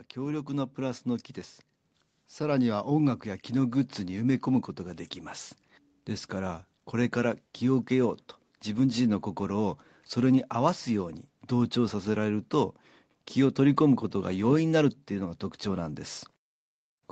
強力なプラスの木です。さらには音楽や気のグッズに埋め込むことができます。ですからこれから気を受けようと自分自身の心をそれに合わすように同調させられると気を取り込むことが容易になるっていうのが特徴なんです。